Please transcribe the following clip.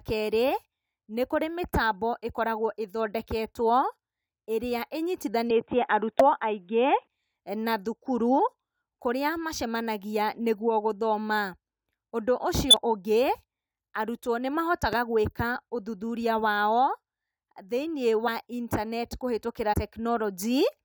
kerĩ, nĩ kũrĩ mĩtambo ĩkoragwo ĩthondeketwo ĩrĩa ĩnyitithanitie arutwo aingĩ na thukuru kũrĩa macemanagia nĩguo gũthoma. Ũndũ ũcio ũngĩ, arutwo nĩmahotaga gwĩka ũthuthuria wao thĩiniĩ wa intaneti kũhĩtũkĩra tekinoronjĩ,